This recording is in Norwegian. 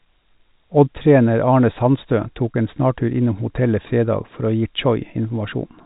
Odd-trener Arne Sandstø tok en snartur innom hotellet fredag for å gi Tchoyi informasjon.